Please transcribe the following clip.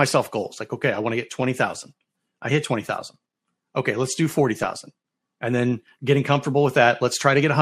myself goals. Like, okay, I want to get twenty thousand. I hit 20,000. Okay, let's do 40,000. And then getting comfortable with that, let's try to get